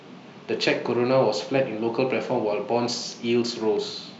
the Czech Koruna was flat in local platform while Bond yields rose